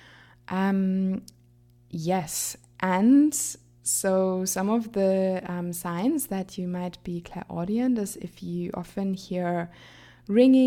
Um, yes. And so, some of the um, signs that you might be clairaudient is if you often hear ringing